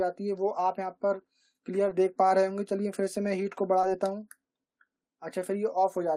जाती है वो आप यहाँ पर क्लियर देख पा रहे होंगे चलिए फिर से मैं हीट को बढ़ा देता हूँ अच्छा फिर ये ऑफ हो जाता